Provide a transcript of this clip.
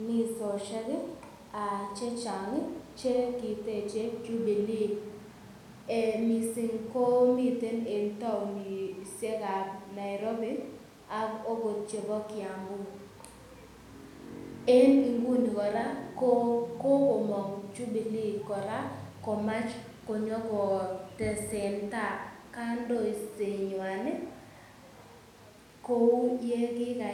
kanisoshek chechang cheki techei jubilee mising komiten eng taonishek ap Nairobi ak okot chepo kiambu en nguni kora kokomong jubilee kora komach konyokotesen kandoisengwan kou yekikayai